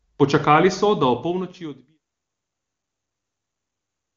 Počakali so, da opolnoči odbije dvanajst udarcev v vaški cerkvi.